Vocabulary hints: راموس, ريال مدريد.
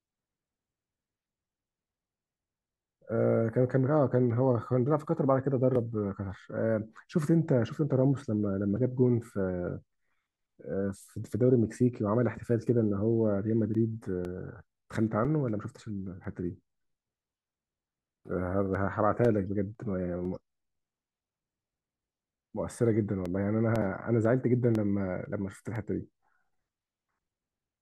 آه كان كان اه كان هو كان بيلعب في قطر بعد كده درب آه، قطر آه شفت انت شفت انت راموس لما لما جاب جون في آه، في في الدوري المكسيكي وعمل احتفال كده ان هو ريال مدريد آه، اتخلت عنه ولا ما شفتش الحته دي آه، ه- هبعتها لك بجد يعني م- مؤثره جدا والله يعني انا انا زعلت جدا لما لما شفت الحته دي